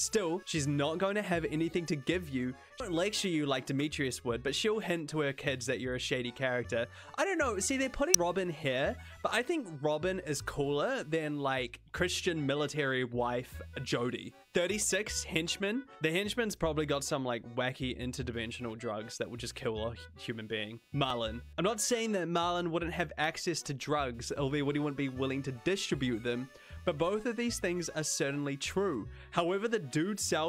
Still, she's not going to have anything to give you. won't lecture you like Demetrius would, but she'll hint to her kids that you're a shady character. I don't know. See, they're putting Robin here, but I think Robin is cooler than like Christian military wife Jodi. 36 henchmen. The henchman's probably got some like wacky interdimensional drugs that will just kill a human being. Marlon. I'm not saying that Marlon wouldn't have access to drugs, although he wouldn't be willing to distribute them, but both of these things are certainly true. However, the dude sells